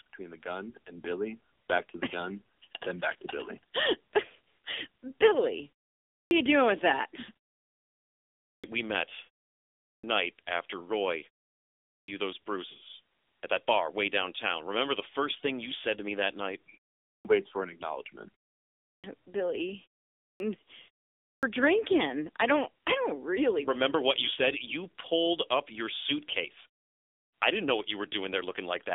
between the gun and Billy, back to the gun, then back to Billy. Billy. you doing with that? The night we met, night after Roy you those bruises at that bar way downtown, remember the first thing you said to me that night? waits for an acknowledgement. Billy, mean, were drinking. I don't I don't really remember what you said. You pulled up your suitcase. I didn't know what you were doing there looking like